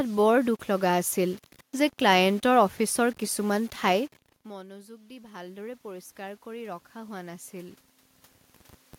বৰ দুখ লগা আছিল যে ক্লায়েণ্টৰ অফিচৰ কিছুমান ঠাই মনোযোগ দি ভালদৰে পৰিষ্কাৰ কৰি ৰখা হোৱা নাছিল।